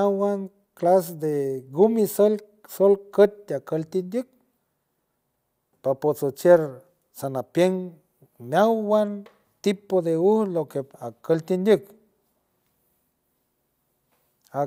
neawal clas de gumi suelt sol cut teacol tndiuck paposoltchiert sanapient neawal tipo de hulu lo que acoltindiec